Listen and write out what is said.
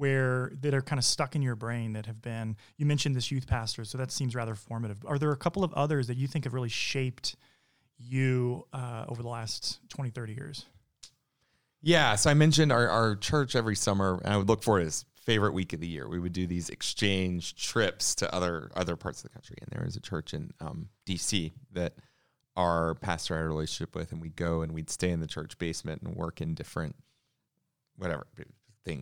where that are kind of stuck in your brain that have been you mentioned this youth pastor so that seems rather formative are there a couple of others that you think have really shaped you uh, over the last 20 30 years yeah so i mentioned our, our church every summer and i would look for his as favorite week of the year we would do these exchange trips to other other parts of the country and there was a church in um, dc that our pastor I had a relationship with, and we'd go and we'd stay in the church basement and work in different whatever things